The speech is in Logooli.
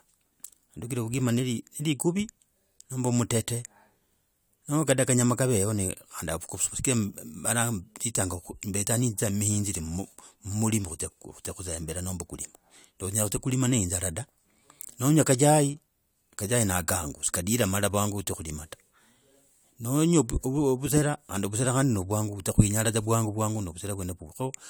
yandukre vukima nelikuvi, nomba mutete no kada kanyama kaveho, ne, khandi auukuse. Sigara mbarara, mbeza nendiza mu mihinzi, mu mulimi kuzya, kuzya kuzembira nomba kulima, nonywa kachai. Kachai na kangu si kadira mala vwangu adzia kulima da, nonywa busela khandi busela khandi no vwangu widza kwinyala vwangu vwangu no vusola vweno vuwa ko,